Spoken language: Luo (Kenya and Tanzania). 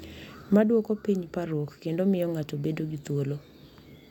Ma dwoko piny parruok kendo miyo ng’ato bedo gi thuolo.